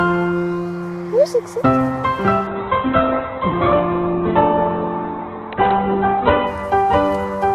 Musik sind.